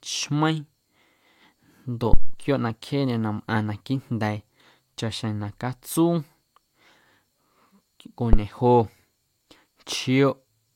chmeiiⁿ ndoꞌ quiooꞌ na cjeendye na mꞌaⁿ naquiiꞌ jnda̱a̱ chaꞌxjeⁿ na catsuu, conejo, chioꞌ